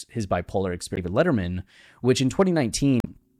his bipolar experience David Letterman, which in 2019